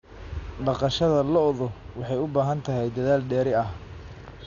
Dhaqashada lo'du waxay u baahan tahay dadaal dheeri ah.